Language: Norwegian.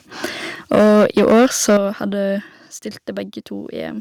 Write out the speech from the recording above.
Og i år så hadde stilte begge to i EM.